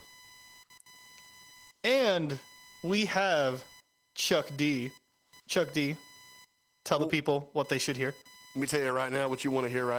And we have Chuck D. Chuck D. Tell the people what they should hear. Let me tell you right now what you want to hear right